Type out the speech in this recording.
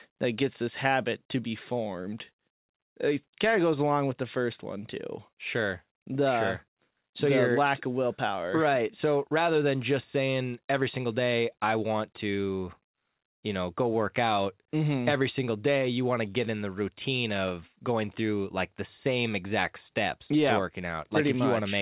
that gets this habit to be formed. Uh, it kind of goes along with the first one too. Sure. The, sure. So the your lack of willpower. Right. So rather than just saying every single day I want to you know, go work out mm-hmm. every single day. You want to get in the routine of going through like the same exact steps yeah, to working out. Like if much. you want to make